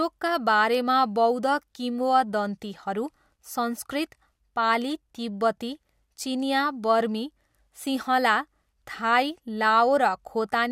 अशोकका बारेमा बौद्ध किम्वदन्तीहरू संस्कृत, पाली, तिब्बती, चिनियाँ, बर्मी, सिँहला, थाई, लाओ र